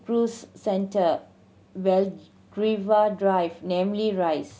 Cruise Centre Belgravia Drive Namly Rise